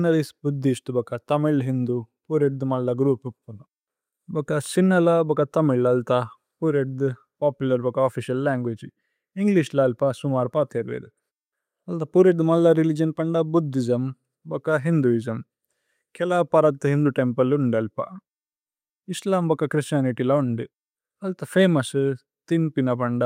സ്മല്ലേസ്ത് ബുദ്ധിസ്ത് is a തമില്-ഹിന്ദു, പുരൈദു-മല്ല group. In സിന്ഹല and Tamil, പുരൈദു is a popular official language. In English, it's a bit Moreh ചോമ്മോന്। The പുരൈദു-മല്ല religion is Buddhism and Hinduism. There are a fave പരഥ Hindu തേമ്പ്ലേസ്। ഇസ്ലമ് is in Christianity. There are famous ഥിന് പിനപ്പ്ലേ,